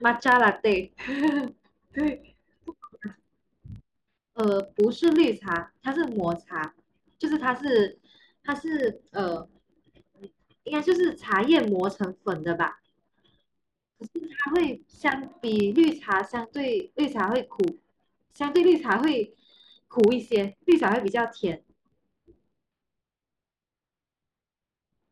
matcha latte，对，呃，不是绿茶，它是抹茶，就是它是它是呃，应该就是茶叶磨成粉的吧？可是它会相比绿茶相对绿茶会苦，相对绿茶会苦一些，绿茶会比较甜。